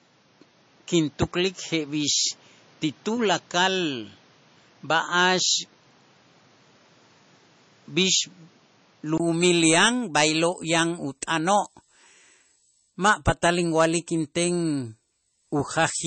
kintuklik jeb'ix ti tulakal b'a'ax b'ix lu'umil yan b'aylo' yan ut'anoo' ma' patal inwa'lik inten ujajil